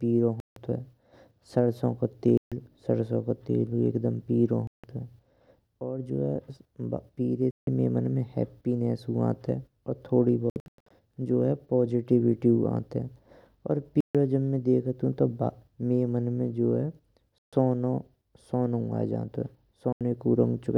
पीरो होतुये सरसो को तेल सरसो को तेल पीरो होतुये। पीरे मइये मन में हैपिनेसु आतुये और थोड़ी बहुत जो है पॉज़िटिविटी आत्ये। और पीरो जब में देखन्तुणु तौ मइये मन में जो है सोनु सोनु आऐ जान्तुये सों का रंग जो है